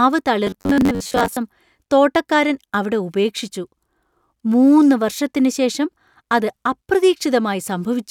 മാവ് തളിർക്കുമെന്ന വിശ്വാസം തോട്ടക്കാരൻ അവിടെ ഉപേക്ഷിച്ചു, മൂന്ന് വർഷത്തിന് ശേഷം അത് അപ്രതീക്ഷിതമായി സംഭവിച്ചു.